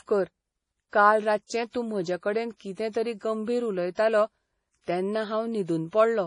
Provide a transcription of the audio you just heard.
कर, काल रातचें तूं म्हजे कडेन कितें तरी गंभीर उलयतालो तेन्ना हांव न्हिदून पडलों.